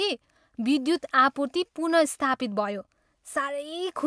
विद्युत आपूर्ति पुनःस्थापित भयो। साह्रै